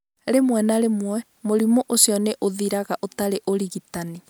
Rĩmwe na rĩmwe, mũrimũ ũcio nĩ ũthiraga ũtarĩ ũrigitani.